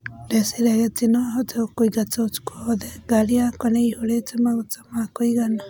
Ndeciragia ati nohote gũkũigata ũtuku wothe, ngari yakwa niyaihũrite maguta ma kũigana